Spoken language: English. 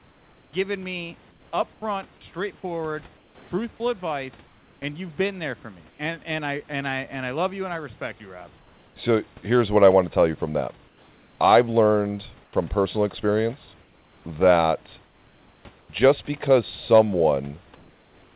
given me upfront, straightforward, truthful advice. And you've been there for me. And, and I, and I, and I love you and I respect you, Rob. So here's what I want to tell you from that. I've learned from personal experience that just because someone